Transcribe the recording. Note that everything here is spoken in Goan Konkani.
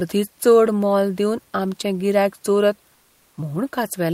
चड मोल दिवन आमचें गिरायक चोरत म्हूण कांचवेलां